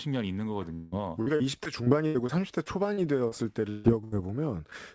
측면이 있는 거거든요. 우리가 20대 중반이 되고 30대 초반이 되었을 때를 기억을 해보면